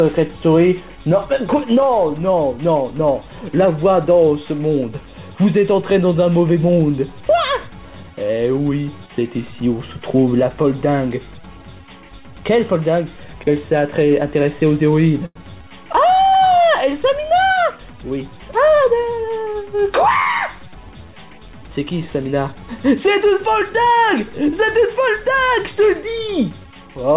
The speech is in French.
Secret Story. Non, non, non, non, non. La voix dans ce monde. Vous êtes entré dans un mauvais monde. Eh oui, c'est ici où se trouve la folle dingue. Quelle folle dingue Qu'elle s'est intéressée aux héroïdes. Ah Elsa Samina Oui. Ah ben, euh, Quoi C'est qui Samina C'est une folle dingue C'est une folle dingue, je te le dis Oh,